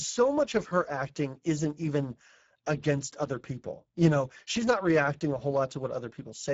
so much of her acting isn't even against other people. You know, she's not reacting a whole lot to what other people say